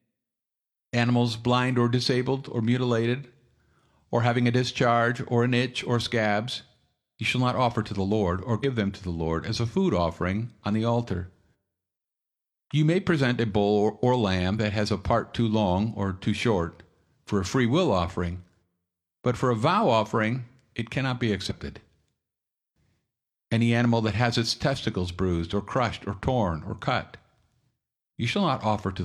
Animals blind or disabled or mutilated, or having a discharge or an itch or scabs, you shall not offer to the Lord or give them to the Lord as a food offering on the altar. You may present a bull or, or lamb that has a part too long or too short for a free will offering, but for a vow offering, it cannot be accepted. Any animal that has its testicles bruised or crushed or torn or cut, you shall not offer to